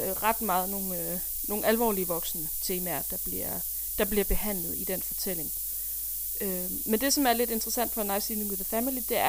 øh, ret meget nogle, øh, nogle alvorlige voksne temaer, der bliver, der bliver behandlet i den fortælling. Øh, Øh, men det, som er lidt interessant for Nice Evening with the Family, det er,